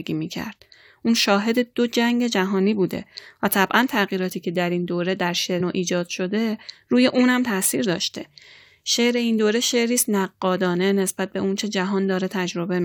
میکرد. اون شاهد دو جنگ جهانی بوده و طبعا تغییراتی که در این دوره در شعر نو ایجاد شده روی اونم تاثیر داشته. شعر این دوره شعری نقادانه نسبت به اونچه جهان داره تجربه